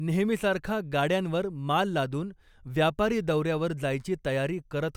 नेहमीसारखा गाड्यांवर माल लादून व्यापारी दौर्यावर जायची तयारी करत